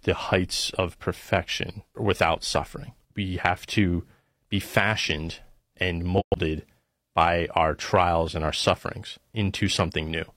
the heights of perfection without suffering. We have to be fashioned and molded by our trials and our sufferings into something new.